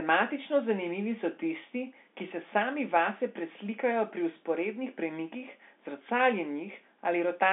Matematično zanimivi so tisti, ki se sami vase preslikajo pri vzporednih premikih, zrcaljenjih ali